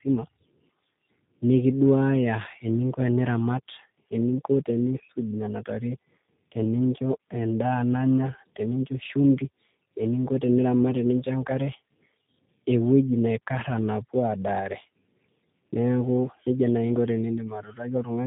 musima nikiduaya eninko teniramat eninko teniisuj nena tare tenincho endaa nanya teneincho shumbi eninko teniramat enincho enkare ewueji naikarra napuo aadaare neeku nijia naai inko teniutaki oltung'ani